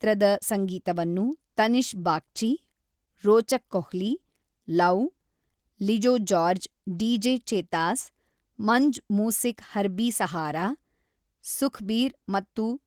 ಚಿತ್ರದ ಸಂಗೀತವನ್ನು ತನಿಷ್ಕ್ ಬಾಗ್ಚಿ, ರೋಚಕ್ ಕೊಹ್ಲಿ, , ಲೌವ್, ಲಿಜೋ ಜಾರ್ಜ್-ಡಿಜೆ ಚೇತಾಸ್, ಮಂಜ್ ಮೂಸಿಕ್-ಹರ್ಬಿ ಸಹಾರಾ, ಸುಖ್ಬೀರ್ ಮತ್ತು